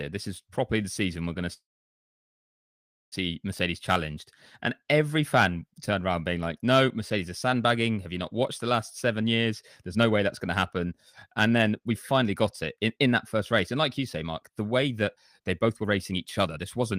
here. This is probably the season we're going to see Mercedes challenged. And every fan turned around being like, no, Mercedes are sandbagging. Have you not watched the last seven years? There's no way that's going to happen. And then we finally got it in, in that first race. And like you say, Mark, the way that they both were racing each other. This wasn't